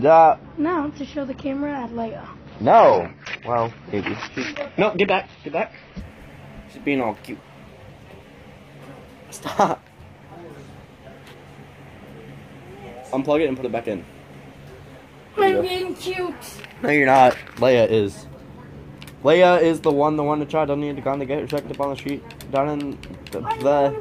No, to show the camera at Leia. Uh, no. Well, maybe. no, get back. Get back. She's being all cute. Stop. Unplug it and put it back in. I'm being cute. No, you're not. Leia is. Leia is the one, the one to try. Doesn't need to go to get her checked up on the street. Down in the,